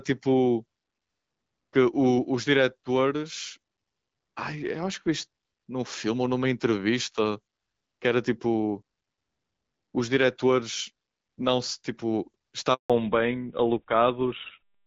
tipo que o- os diretores. Ai, eu acho que vi isto num filme ou numa entrevista que era tipo, os diretores não se, tipo, estavam bem alocados